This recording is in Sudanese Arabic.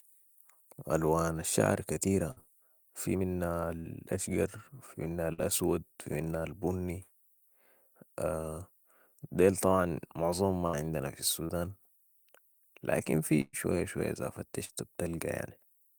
الوان الشعر كتيرة، في منها الاشقر، في منها الاسود، في منها البني، ديل طبعا معظمهم ما عندنا في السودان، لكن في شوية اذا فتشت بتلقى يعني،